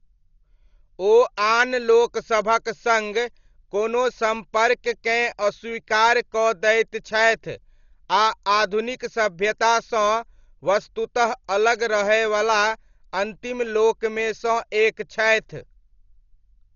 ओ आन लोकसभक सङ्ग कोनो सम्पर्ककेँ अस्वीकार कऽ दैत छथि आ आधुनिक सभ्यतासँ वस्तुतः अलग रहयवला अन्तिम लोकमे सँ एक छथि।